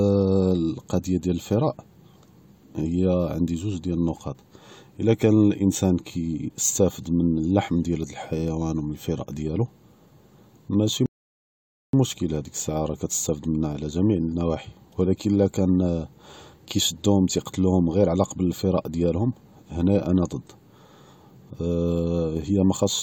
אה ללצ’יה דיאל אלפראא, הי ענדִי זוז דיאל אלנוקט, אלא כאן לאנסאן כיסתאפד מן אללחם דיאל האד אלחיואן ו מן אלפראא דיאלו, מאשי מושכל דיק אלסאעה רא כתסתעמל עלא ג’מיע אלנואחי, ולאכן אלא כאנו תישדוהם תיקטלוהם ע’יר עלא קבל אלפראא דיאלהם, הנא אנהא דּד, אה הי מאחאצּש